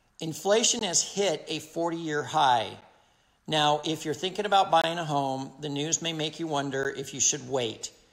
Inflation has hit a 40 year high. Now, if you're thinking about buying a home, the news may make you wonder if you should wait